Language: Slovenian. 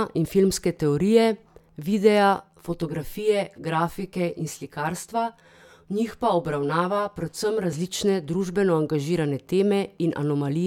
in filmske teorije, videa, fotografije, grafike in slikarstva, v njih pa obravnava predvsem različne družbeno angažirane teme in anomalije